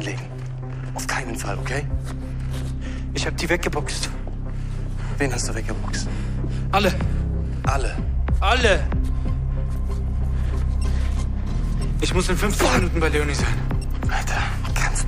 anlegen. Auf keinen Fall, okay? Ich hab die weggeboxt. Wen hast du weggeboxt? Alle. Alle? Alle! Ich muss in 15 Minuten bei Leonie sein. Alter, kannst